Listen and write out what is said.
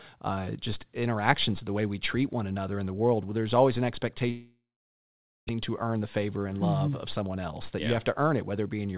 uh, just interactions, the way we treat one another in the world. Well, there's always an expectation to earn the favor and love mm-hmm. of someone else. That yeah. you have to earn it, whether it be in your